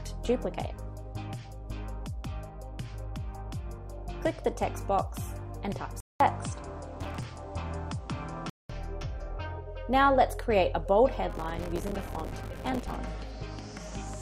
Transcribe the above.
Duplicate. Click the text box and type some text. Now let's create a bold headline using the font Anton.